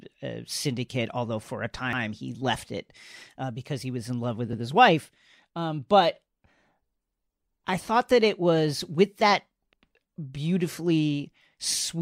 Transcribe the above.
a, syndicate, although for a time he left it uh, because he was in love with his wife. Um, but I thought that it was with that beautifully